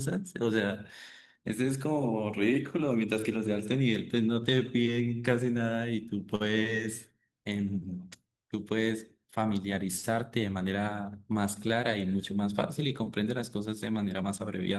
cosas? O sea, ese es como ridículo, mientras que los de alto nivel pues no te piden casi nada y tú puedes, em, tú puedes familiarizarte de manera más clara y mucho más fácil y comprender las cosas de manera más abreviada.